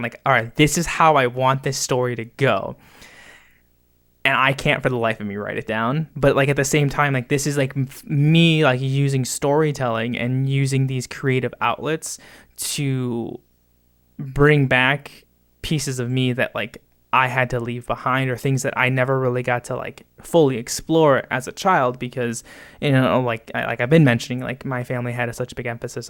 like, all right, this is how I want this story to go. And I can't for the life of me write it down. But like at the same time, like this is like me like using storytelling and using these creative outlets to bring back pieces of me that like I had to leave behind or things that I never really got to like fully explore as a child because you know like like I've been mentioning like my family had a, such a big emphasis